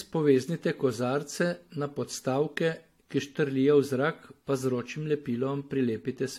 poveznite kozarce, na podstavke, ki štrlijo v zrak, pa z vročim lepilom prilepite